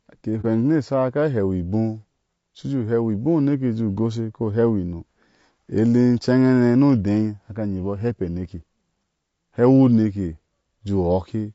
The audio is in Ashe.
inte hweɔ ni esha aka hɛu iboo shu jeu heu iboo oneke u jeu u goshe kɔ u hɛu ino e le inceŋe hane a haka inyi imbɔɔ hepa aneke heu uneke u jer ɔɔke